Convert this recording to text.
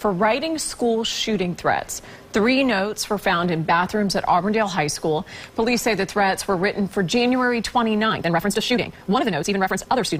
for writing school shooting threats. Three notes were found in bathrooms at Auburndale High School. Police say the threats were written for January 29th and referenced a shooting. One of the notes even referenced other students